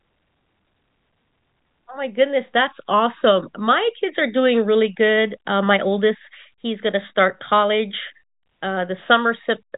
Oh my goodness, that's awesome. My kids are doing really good. Uh, my oldest, he's gonna start college. Uh, the summer se